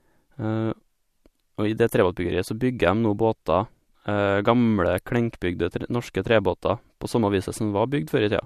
Og i det trebåtbyggeriet så bygger dem nå båter, gamle klinkbygde tre norske trebåter, på samme viset som det var bygd før i tida.